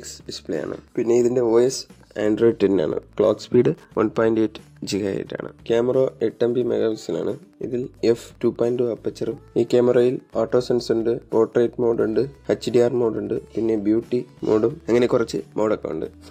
X display ആണ് പിന്നെ ഇതിൻ്റെ ഒ എസ് ആൻഡ്രോയിഡ് ടെൻ ആണ് clock speed one point eight G ഹൈറ്റ് ആണ് ക്യാമറ എട്ട് എം ബി മെഗാ ആണ് ഇതിൽ എഫ് ടു പോയിന്റ് ടു അപ്പച്ചറും ഈ ക്യാമറയിൽ ഓട്ടോ സെൻസ് ഉണ്ട് പോർട്രേറ്റ് മോഡ് ഉണ്ട് എച്ച് ഡി ആർ മോഡ് ഉണ്ട് പിന്നെ ബ്യൂട്ടി മോഡും അങ്ങനെ കുറച്ച് മോഡൊക്കെ ഉണ്ട്